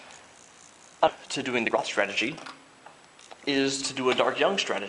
An to doing the Ghroth strategy is to do a Dark Young strategy.